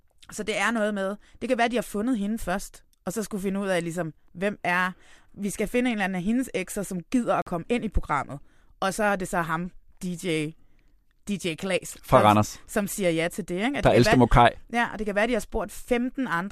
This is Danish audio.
så det er noget med, det kan være, de har fundet hende først, og så skulle finde ud af, ligesom, hvem er, vi skal finde en eller anden af hendes ekser, som gider at komme ind i programmet, og så er det så ham, DJ, DJ Klaas. Fra Randers. Som siger ja til det. Ikke? At der det elsker Mokai. Ja, og det kan være, at de har spurgt 15 andre